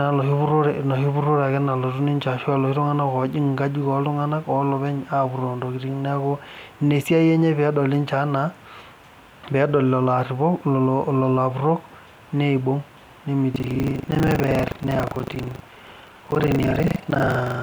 naa lochi purore ake nalotu ninche ashu loshi tunganak loojing' inkajijik loltungana, oloopeny apuroo ntokitin, naaku ina siai enye peedol ninche enaa peedol lelo aapurok, lelo apurok neibung' nemitiki, nemee pear, neya [cs[kotini, ore eneare naa